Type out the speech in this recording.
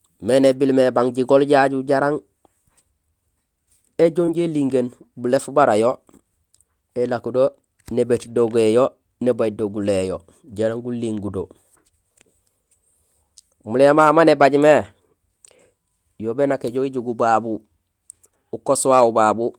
Mé nibilmé ébang jigool jaju jaraam éjoow injé élingéén bulééf bara yo élakodo, nébéét do géhéyo, nébaaj do guléyo, jaraam guling do. Mulé mamu maan ébaaj mé yo bénak éjoow éjogul babu ukoos wawu babu,